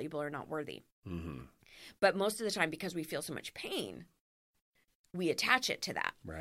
valuable or not worthy. Mm-hmm. But most of the time, because we feel so much pain, we attach it to that. Right.